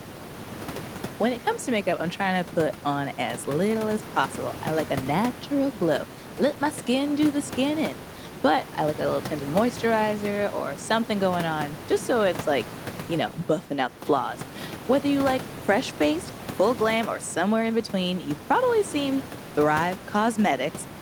When it comes to makeup, I'm trying to put on as little as possible. I like a natural glow. Let my skin do the skinning. But I like a little tinted moisturizer or something going on just so it's like, you know, buffing out the flaws. Whether you like fresh faced, full glam, or somewhere in between, you've probably seen Thrive Causemetics